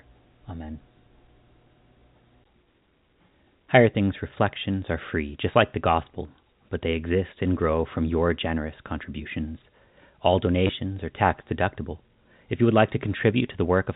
Amen. Higher Things reflections are free, just like the Gospel, but they exist and grow from your generous contributions. All donations are tax deductible. If you would like to contribute to the work of